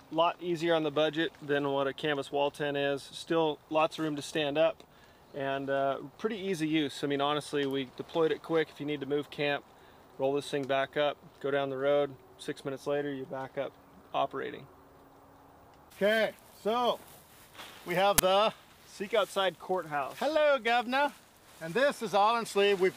lot easier on the budget than what a canvas wall tent is. Still lots of room to stand up and uh, pretty easy use. I mean, honestly, we deployed it quick. If you need to move camp, roll this thing back up, go down the road. Six minutes later, you're back up operating. Okay, so we have the Seek Outside Courthouse. Hello, Governor. And this is all in sleeve. We've